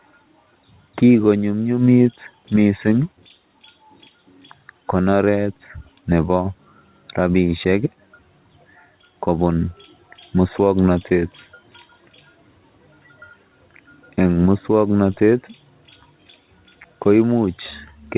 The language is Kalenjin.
Kigonyumnyumit mising konoret nebo rabishek kobun moswaknatet, en muswoknatet koimuch